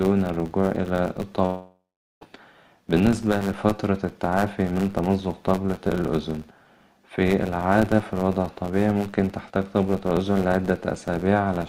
دون الرجوع إلى الطبيب بالنسبة لفترة التعافي من تمزق طبلة الأذن في العادة في الوضع الطبيعي ممكن تحتاج تبرة الأذن لعدة أسابيع